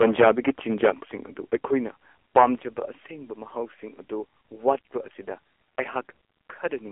ꯄꯟꯖꯥꯕꯤꯒꯤ ꯆꯤꯟꯖꯥꯛꯁꯤꯡ ꯑꯗꯨ ꯑꯩꯈꯣꯏꯅ ꯄꯥꯝꯖꯕ ꯑꯁꯦꯡꯕ ꯃꯍꯥꯎꯁꯤꯡ ꯑꯗꯨ ꯋꯥꯠꯄ ꯑꯁꯤꯗ ꯑꯩꯍꯥꯛ ꯈꯔ